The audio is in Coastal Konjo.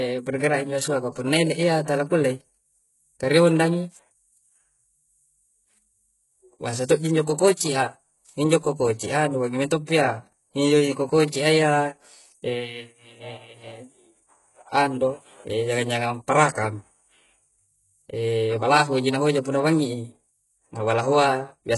bergerak injo asua. Ka punna ele'iyya, talakkullei. Ka riondang i. Bansa to' ji injo kokoci'a, injo kokoci'a, nu bangngi mintoppi iyya, injo kokoci' a iyya, anu do, ejangngang-jangang parakang. balaho ji na hoja punna bangngi i. Na balahoa